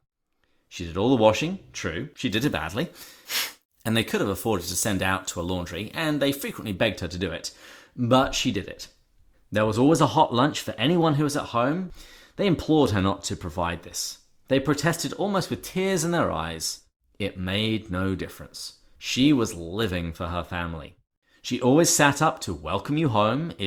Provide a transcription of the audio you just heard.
She did all the washing, true, she did it badly, and they could have afforded to send out to a laundry, and they frequently begged her to do it, but she did it. There was always a hot lunch for anyone who was at home. They implored her not to provide this. They protested almost with tears in their eyes. It made no difference. She was living for her family. She always sat up to welcome you home